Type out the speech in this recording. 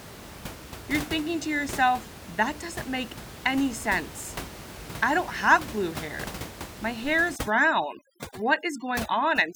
You're thinking to yourself, that doesn't make any sense. I don't have blue hair. My hair is brown. What is going on? I'm